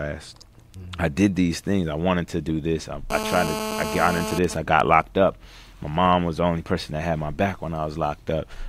class. Mm-hmm. I did these things. I wanted to do this. I, I tried to. I got into this. I got locked up. My mom was the only person that had my back when I was locked up.